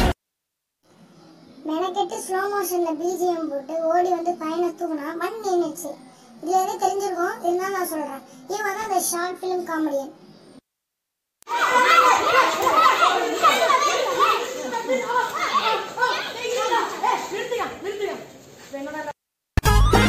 போர்ஷனில் பிஜிஎம் போட்டு ஓடி வந்து பையனை தூங்கினா மண் நின்றுச்சு இதுலேருந்து தெரிஞ்சிருக்கோம் இருந்தாலும் நான் சொல்கிறேன் இவன் தான் அந்த ஷார்ட் ஃபிலிம் காமெடியன்